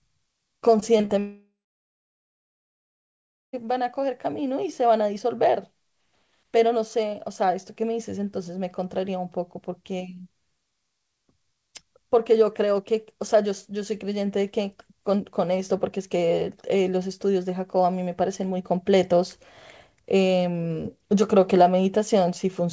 conscientemente, van a coger camino y se van a disolver. Pero no sé, o sea, esto que me dices entonces me contraría un poco porque, porque yo creo que, o sea, yo, s- yo soy creyente de que con, con esto, porque es que eh, los estudios de Jacob a mí me parecen muy completos. Em, yo creo que la meditación sí